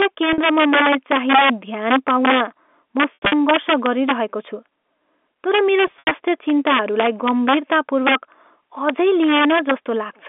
केन्द्रमा मलाई चाहिने ध्यान पाउन म सङ्घर्ष गरिरहेको छु तर मेरो स्वास्थ्य चिन्ताहरूलाई गम्भीरतापूर्वक अझै लिइएन जस्तो लाग्छ।